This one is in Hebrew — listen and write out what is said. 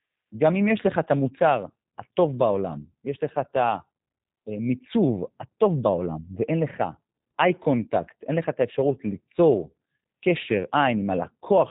גם אם יש לך את המוצר הטוב בעולם, יש לך את המיצוב אה, הטוב בעולם, ואין לך אי קונטקט, אין לך את האפשרות ליצור קשר עין עם הלקוח